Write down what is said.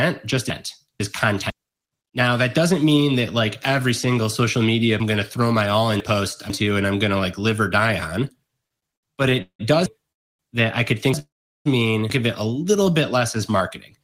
just as content. Now, that doesn't mean that like every single social media post I'm going to throw my all into and I'm going to like live or die on, but it does mean that I could think of it a little bit less as marketing.